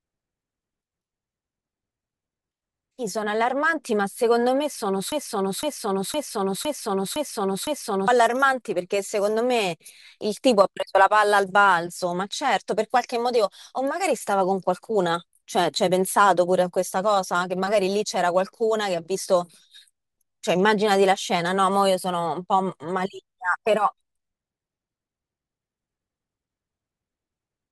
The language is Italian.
Sì, sono allarmanti, ma secondo me sono allarmanti perché secondo me il tipo ha preso la palla al balzo, ma certo, per qualche motivo, o magari stava con qualcuna, cioè ci hai pensato pure a questa cosa, che magari lì c'era qualcuna che ha visto, cioè immaginati la scena, no, mo io sono un po' maligna, però